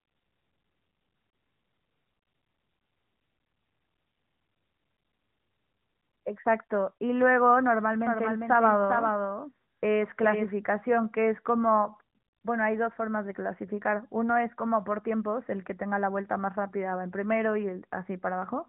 Exacto. Y luego normalmente el sábado es clasificación, que es como, bueno, hay dos formas de clasificar. Uno es como por tiempos, el que tenga la vuelta más rápida va en primero y el, así para abajo.